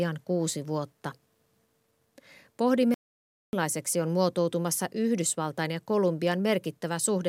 pian kuusi vuotta. Pohdimme millaiseksi on muotoutumassa Yhdysvaltain ja Kolumbian merkittävä suhde